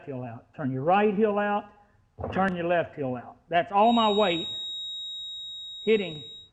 heel out. Turn your right heel out, turn your left heel out. That's all my weight hitting